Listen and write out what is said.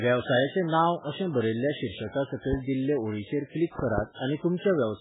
वेवसायाचें नांव' अशें बरयल्ल्या शीर्शका सकयल दिल्ले ओळीचेर क्लिक करात आनी तुमच्या